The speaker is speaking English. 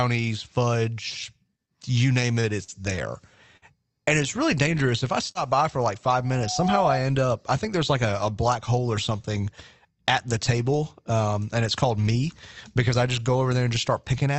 brownies, fudge, you name it, it's there. And it's really dangerous. If I stop by for like five minutes, somehow I end up, I think there's like a, a black hole or something at the table. Um, and it's called me because I just go over there and just start picking at